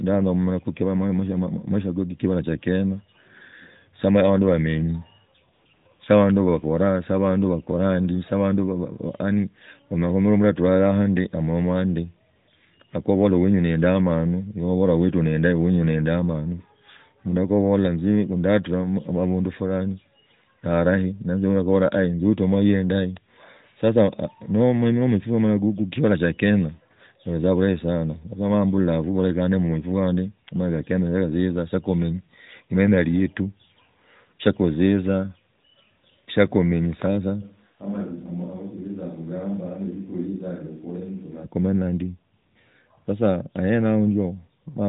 maisha ke kibala cha kenya se abandi bamenyi sia bandu bakoraa, sia abandu bakoraa ndi sia bandu, yaani onyala kunyola omundu yatura yaha ndi omonawaa ndi okubola wenyu nzindamanu, nobala witu nzindahi wenyu neindamanu. Mundu akabola nzi ndatura abundu furahi na aradhi. Nenzuaka kubora nzutuma huyo endah. Sasa nomenyakui amalaya ke chibala chio kenya obetze bulahi sana. Sasa maha embulakho khulegane muefwane shibala tzia kenya shakizizaa shakumenyi limenya liet shiakuzizaa, shiakumenya sasa ama ziakuzizaa mukamba ama lidaku liiza nigukule ndi kunyala kumenya ndi sasa gena yaho ndio